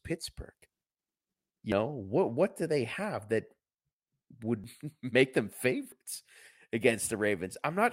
Pittsburgh? You know, what what do they have that would make them favorites against the Ravens? I'm not